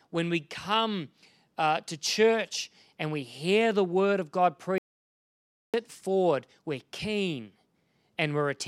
When we come uh, to church and we hear the word of God preached, sit forward, we're keen, and we're